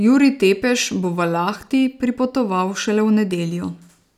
Jurij Tepeš bo v Lahti pripotoval šele v nedeljo.